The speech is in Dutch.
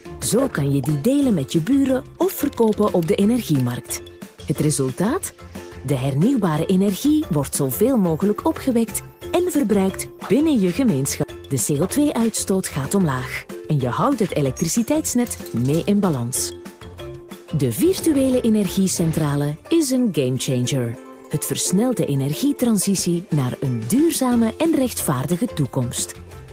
Zo kan je die delen met je buren of verkopen op de energiemarkt. Het resultaat? De hernieuwbare energie wordt zoveel mogelijk opgewekt en verbruikt binnen je gemeenschap. De CO2-uitstoot gaat omlaag en je houdt het elektriciteitsnet mee in balans. De virtuele energiecentrale is een gamechanger. Het versnelt de energietransitie naar een duurzame en rechtvaardige toekomst.